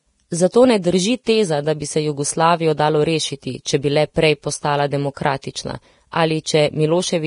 Zato ne drži teza, da bi se Jugoslavijo dalo rešiti, če bi le prej postala demokratična ali če Miloševič